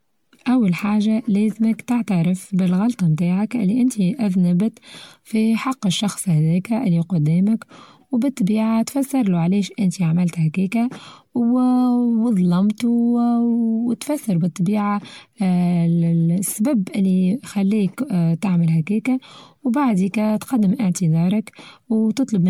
أول حاچة لازمك تعترف بالغلطة بتاعك اللي أنت أذنبت في حق الشخص لديك اللي قدامك وبالتبيعة تفسرله علاش أنت عملت هاكيكا و وظلمت وتفسر بالطبيعة آآ ال-السبب اللي يخليك آآ تعمل هاكيكا، وبعديكا هتقدم اعتزارك وتطلب